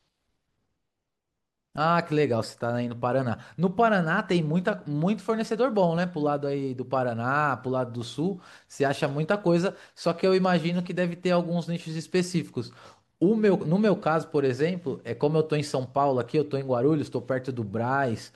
Ah, que legal, você tá aí no Paraná. No Paraná tem muita, muito fornecedor bom, né? Pro lado aí do Paraná, pro lado do Sul, você acha muita coisa, só que eu imagino que deve ter alguns nichos específicos. O meu, no meu caso, por exemplo, é como eu tô em São Paulo aqui, eu tô em Guarulhos, tô perto do Brás,